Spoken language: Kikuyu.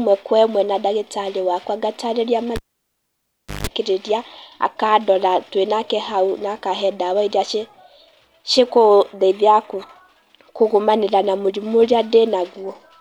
ĩmwe kwa ĩmwe na ndagĩtarĩ wakwa ngatarĩria agathikĩrĩria, akandora twĩ nake hau na akahe ndawa iria cĩ cikũdeithia kũ kũgũmanĩra na mũrimũ ũrĩa ndĩ naguo.